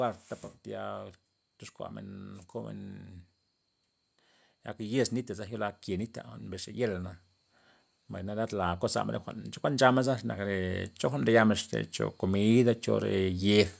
lugar ta par tayal toxkuamen komen ak yes nita yela ke nita mbesxa ye'la na mbay lad la' kozamen re jwa'n jwa'n chamen za zenak re choja jwa'n ndoyamen este cho komida chore yeja